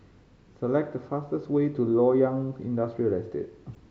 select the fastest way to Loyang Industrial Estate